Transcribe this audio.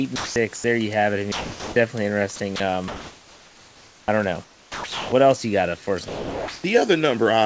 Eight and six. There you have it. I mean, definitely interesting. Um, I don't know. What else you got for us The other number,